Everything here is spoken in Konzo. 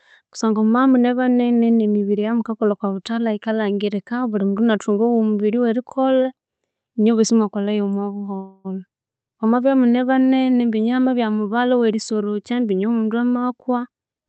kusangwa mwamabya emune banene ne mibiri eyamukakolha okwa buthalha ghikalhangirika bulhi mundu inatbunga owiwe mubiri owerikolha inyweboosi imwakolhayo omwa buholho mwamabya emune banene mbinya hamabya omubalha owerisorokya mbinya omundu amakwa